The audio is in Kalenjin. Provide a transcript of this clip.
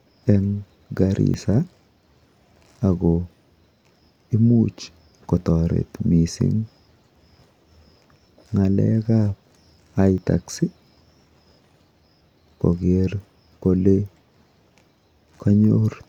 en Garissa ako imuch kotaret missing' ng'alek ap itax koker kole kanyor